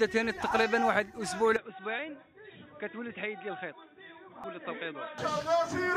ثاني تقريبا واحد اسبوع ولا اسبوعين كتولي تحيد لي الخيط تولي تلقي